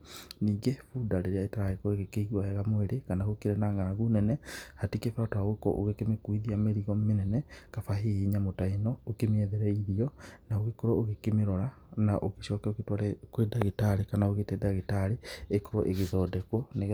Ningĩ bunda rĩrĩa ĩtaragĩkorwo ĩkĩigua wega mwĩrĩ kana gũkĩrĩ na ngaragu nene hatikĩrĩ bata wa gũkorwo ũgĩkĩmĩkuithia mĩrigo mĩnene, kaba hihi nyamũ ta ĩno ũkĩmĩethere irio, na ũgĩkorwo ũkĩmĩrora, na ũgĩcoke ũtware kwĩ ndagĩtarĩ, kana ũgĩĩte ndagĩtarĩ ĩkorwo ĩgĩthondekwo nĩgetha